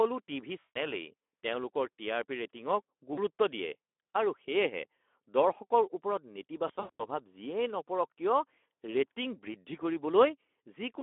TV চেনেলেই তেওঁলোকৰ TRP. ৰেটিঙক গুৰুত্ব দিয়ে আৰু সেয়েহে দৰ্শকৰ ওপৰত নেতিবাচক প্ৰভাৱ যিয়েই নপৰক কিয় ৰেটিং বৃদ্ধি কৰিবলৈ যিকোনো